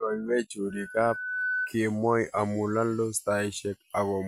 Kikoiwei chorik ab kemoi amu laldos taishek akumuch